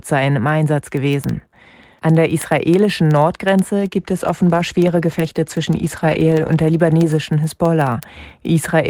seien im Einsatz gewesen. An der israelischen Nordgrenze gibt es offenbar schwere Gefechte zwischen Israel und der libanesischen Hisbollah. Israel